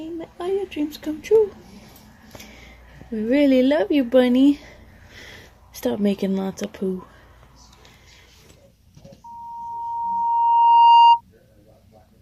May all your dreams come true. We really love you bunny. Stop making lots of poo.